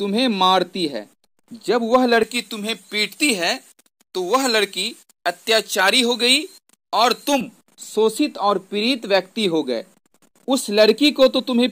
तुम्हें मारती है जब वह लड़की तुम्हें पीटती है तो वह लड़की अत्याचारी हो गई और तुम शोषित और पीड़ित व्यक्ति हो गए उस लड़की को तो तुम्हें